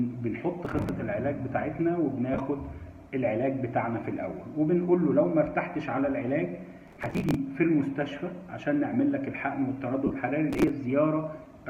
وبنحط خطة العلاج بتاعتنا وبناخد العلاج بتاعنا في الاول وبنقول له لو ما ارتحتش على العلاج هتيجي في المستشفى عشان نعمل لك الحقن والتردد الحراري اللي هي الزياره